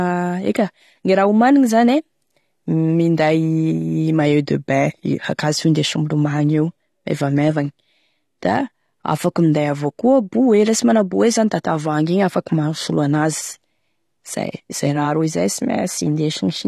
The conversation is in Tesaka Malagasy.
eka gne raha omanigny zany e da minday maillot de bain, ankazo findesigny milomagno io, maivamaivagny da afaky minday avao koa bouet, la tsy managny bouet da tavohangy avao koa afaky mahasolo an'azy, zay zay raha roy zay e sy mainsy indesigny